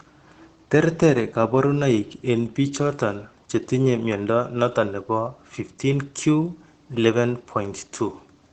Terter kabarunaik en biikchoton chetinye mnyondo noton nebo 15q11.2